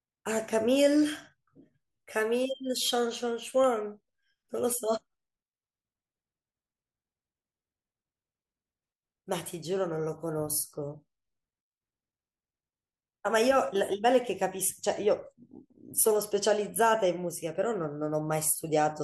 Ah, Camille, Camille Sean Sean Sean, non lo so, ma ti giuro non lo conosco. Ah, ma io, l- il bello è che capisco, cioè io sono specializzata in musica, però non, non ho mai studiato